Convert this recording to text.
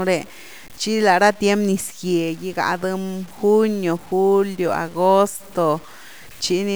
re, tchi la ra tiem niz gye gigá dh junio. julio, agosto, tchi ni